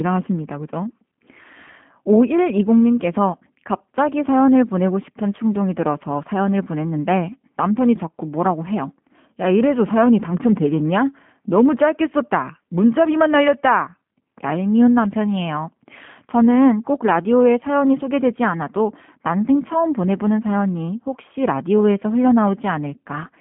대단하십니다. 그죠? 5120님께서 갑자기 사연을 보내고 싶은 충동이 들어서 사연을 보냈는데 남편이 자꾸 뭐라고 해요. 야, 이래서 사연이 당첨되겠냐? 너무 짧게 썼다. 문자비만 날렸다. 얄미운 남편이에요. 저는 꼭 라디오에 사연이 소개되지 않아도 난생 처음 보내보는 사연이 혹시 라디오에서 흘러나오지 않을까